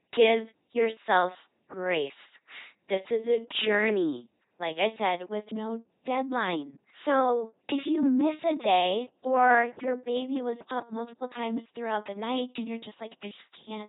give yourself grace. This is a journey, like I said, with no deadline. So if you miss a day or your baby was up multiple times throughout the night and you're just like, I just can't